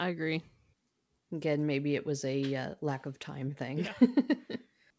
I agree. Again, maybe it was a uh, lack of time thing. Yeah.